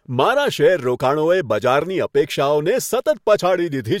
મારા શેર રોકાણોએ બજારની અપેક્ષાઓને સતત પછાડી દીધી